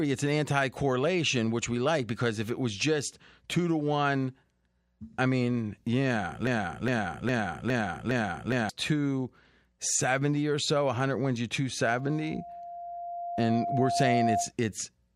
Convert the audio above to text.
it's an anti correlation which we like because if it was just two to one I mean, yeah, let's 270 or so. 100 wins you 270. And we're saying it's, it's